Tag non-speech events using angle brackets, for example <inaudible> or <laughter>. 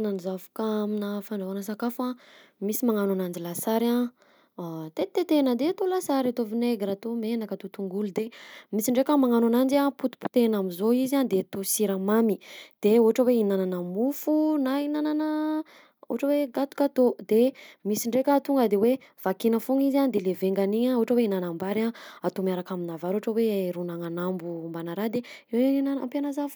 ny zavokà aminà fandrahoana sakafo a: misy magnano ananjy lasary a <hesitation> tetitetehana de atao lasary, atao vinaigra, atao menaka, atao tongolo; de misy ndraika magnano ananjy a potipotehina am'izao izy a de atao siramamy, de ohatra hoe ihinanana mofo na ihinanana ohatra hoe gat-gâteau; de misy ndraika tonga de hoe vakiana foagna izy a de le vaigany igny a ohatra hoe ihinanam-bary a, atao miaraka aminà vary, ohatra hoe ron'agnanambo mbanà raha de io ihina- ampiana